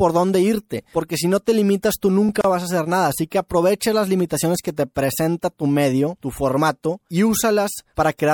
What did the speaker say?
dónde irte, porque si no te limitas tú nunca vas a hacer nada, así que aprovecha las limitaciones que te presenta tu medio, tu formato, y úsalas para crear